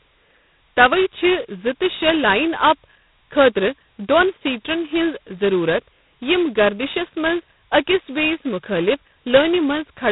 تَوَے چھِ زٕ تہِ شٛے لاین اپ خٲطرٕ دۄن سیٹرن ہنٛز ضروٗرَت یِم گردِشس منٛز أکس بیٚیس مُخٲلف لٲنہِ منٛز کھڑا